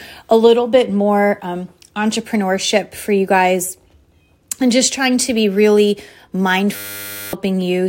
a little bit more um, entrepreneurship for you guys and just trying to be really mindful helping you